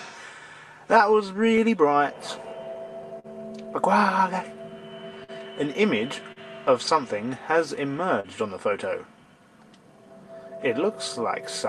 That was really bright. An image of something has emerged on the photo. It looks like